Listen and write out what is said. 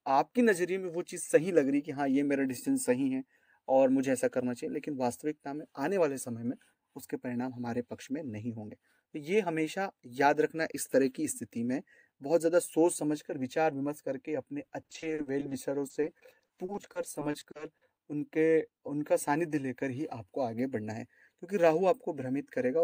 आपकी नज़रिए में वो चीज़ सही लग रही कि हाँ ये मेरा डिसीजन सही है और मुझे ऐसा करना चाहिए लेकिन वास्तविकता में आने वाले समय में उसके परिणाम हमारे पक्ष में नहीं होंगे तो ये हमेशा याद रखना इस तरह की स्थिति में बहुत ज़्यादा सोच समझ कर विचार विमर्श करके अपने अच्छे वेल विचारों से पूछ कर समझ कर उनके उनका सानिध्य लेकर ही आपको आगे बढ़ना है क्योंकि राहु आपको भ्रमित करेगा